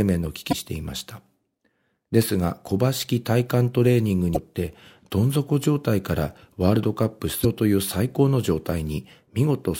命の危機していました。ですが、小橋式体幹トレーニングにって、どん底状態からワールドカップ出場という最高の状態に見事